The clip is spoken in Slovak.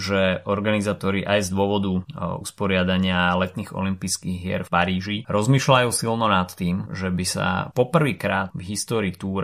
že organizátori aj z dôvodu uh, usporiadania letných olympijských hier v Paríži rozmýšľajú silno nad tým, že by sa poprvýkrát v histórii Tour